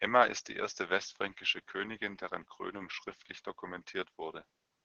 Emma ist die erste westfränkische Königin deren Krönung schriftlich dokumentiert wurde.